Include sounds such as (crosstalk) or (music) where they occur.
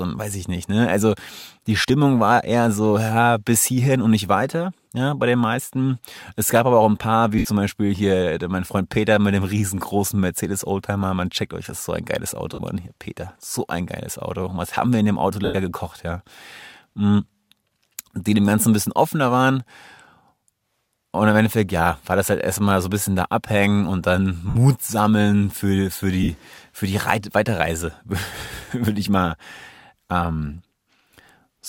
und weiß ich nicht. Ne? Also die Stimmung war eher so, ja, bis hierhin und nicht weiter. Ja, bei den meisten. Es gab aber auch ein paar, wie zum Beispiel hier äh, mein Freund Peter mit dem riesengroßen Mercedes Oldtimer. Man checkt euch, das ist so ein geiles Auto, Mann. Hier, Peter, so ein geiles Auto. Was haben wir in dem Auto lecker gekocht, ja? Hm. Die dem Ganzen ein bisschen offener waren. Und im Endeffekt, ja, war das halt erstmal so ein bisschen da abhängen und dann Mut sammeln für, für die, für die Reit Weiterreise, (laughs) würde ich mal ähm,